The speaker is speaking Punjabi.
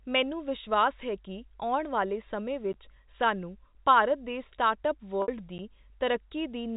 ਮੈਨੂੰ ਵਿਸ਼ਵਾਸ ਹੈ ਕਿ ਆਉਣ ਵਾਲੇ ਸਮੇਂ ਵਿੱਚ ਸਾਨੂੰ ਭਾਰਤ ਦੇ ਸਟਾਰਟਅੱਪ ਵਰਲਡ ਦੀ ਤਰੱਕੀ ਦੀ